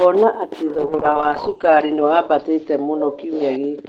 Ngona atĩ thogora wa cukari nĩ wambatĩte mũno kiumia gĩkĩ.